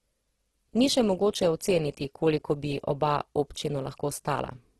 Ni še mogoče oceniti, koliko bi oba občino lahko stala.